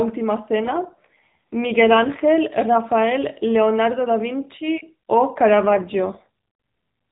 última cena? ¿Miguel Ángel, Rafael, Leonardo da Vinci o Caravaggio?